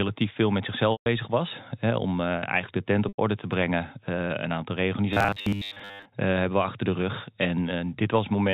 relatief veel met zichzelf bezig was. Hè, om eh, eigenlijk de tent op orde te brengen. Eh, een aantal reorganisaties eh, hebben we achter de rug. En dit was het moment